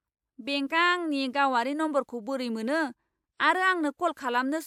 बेंकआ आंनि गावारि नम्बरखौ बोरै मोनो आरो आंनो कल खालामनो